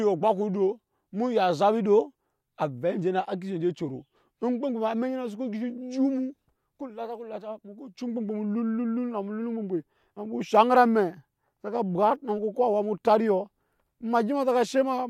yo ogbaku doo mu ya azap